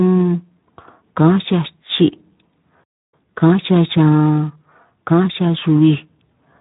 unn, ka'anj xihia chi', ka'anj xihia xan, ka'anj xihia xubij,